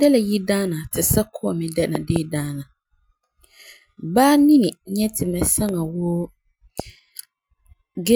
de la yidaana ti sakua mɛ dɛna deedaana. Baa nini nyɛti mɛ aaŋa woo